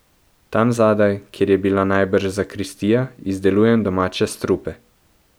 Tam zadaj, kjer je bila najbrž zakristija, izdelujem domače strupe.